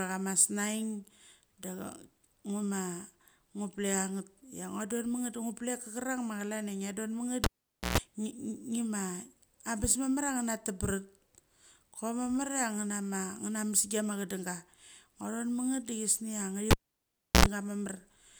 kama. Snaing de ngu ma ghu pleck cha ngat chia ngua don ma ngat du ngu pleck kerang ma klan chia ngia dem ma ngat ngi ma angebes mamar chia nge na teberet, koi mamer chia nge na ma mes gia ma chedenga. Ngu chan ma ngat de chisnia nge chi chedenga mamar.